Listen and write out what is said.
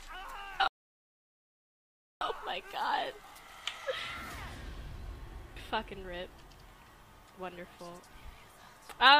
oh my god. fucking rip. Wonderful. Um,